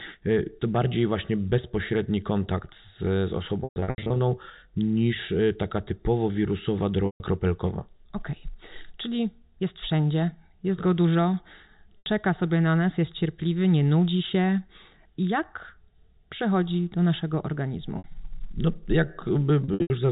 to bardziej właśnie bezpośredni kontakt z, z osobą zarażoną niż y, taka typowo wirusowa droga kropelkowa. Okej, okay. czyli jest wszędzie, jest go dużo, czeka sobie na nas, jest cierpliwy, nie nudzi się. Jak przechodzi do naszego organizmu? No, jak już